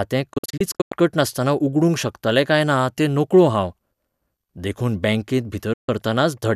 खातें कसलीच कटकट नासतना उगडूंक शकतलें काय ना तें नकळो हांव. देखून बॅंकेत भितर सरतनाच